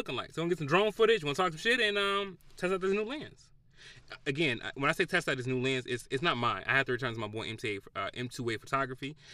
looking like? So I'm gonna get some drone footage. Want gonna talk some shit and um, test out this new lens. Again, when I say test out this new lens, it's it's not mine. I have to return to my boy MTA uh, M2A Photography.